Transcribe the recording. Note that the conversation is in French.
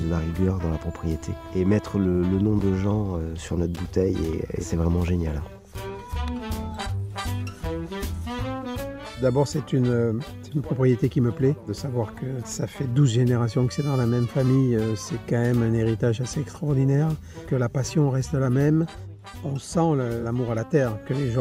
de la rigueur dans la propriété. Et mettre le, nom de Jean euh, sur notre bouteille c'est vraiment génial. Hein. D'abord, c'est une, propriété qui me plaît, de savoir que ça fait 12 générations que c'est dans la même famille, euh, c'est quand même un héritage assez extraordinaire, que la passion reste la même. On sent l'amour à la terre que les gens